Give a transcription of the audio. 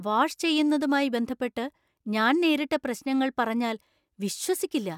Wash ചെയ്യുന്നതുമായി ബന്ധപ്പെട്ട് ഞാൻ നേരിട്ട പ്രശ്‌നങ്ങള്‍ പറഞ്ഞാല്‍ വിശ്വസിക്കില്ല.